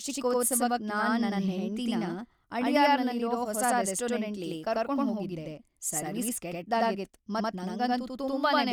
ವಾರ್ಷಿಕೋತ್ಸವಕ್ ನಾನ್ ನನ್ ಹೆಂಡತಿನ ಅಡಯಾರ್‌ನಲ್ಲಿರೋ ಹೊಸ ರೆಸ್ಟೋರೆಂಟ್ಲಿ ಕರ್ಕೊಂಡ್ ಹೋಗಿದ್ದೆ ಸರ್ವಿಸ್ ಕೆಟ್ದಾಗಿತ್ ಮತ್ ನಂಗಂತೂ ತುಂಬಾನೇ